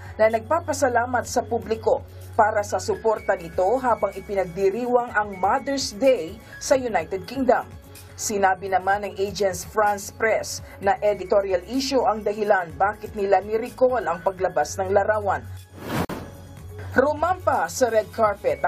na nagpapasalamat sa publiko para sa suporta nito habang ipinagdiriwang ang Mother's Day sa United Kingdom. Sinabi naman ng Agents France Press na editorial issue ang dahilan bakit nila ni-recall ang paglabas ng larawan Rumampa sa red carpet